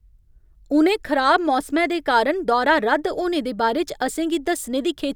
उ'नें खराब मौसमै दे कारण दौरा रद्द होने दे बारे च असें गी दस्सने दी